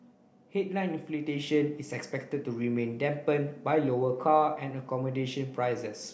headline is expected to remain dampened by lower car and accommodation prices